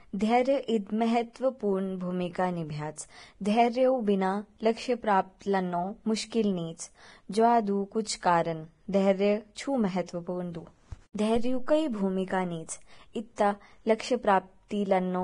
धैर्य इद महत्वपूर्ण भूमिका निभ्याच। धैर्यऊ बिना लक्ष्यऊ प्राप्त लनों मुश्किल नीच। जवादू कुछ कारण धैर्यऊ चू महत्वपूर्ण दू, धैर्यऊ कई भूमिका नीच। इ ता लक्ष्य प्राप्ति लनों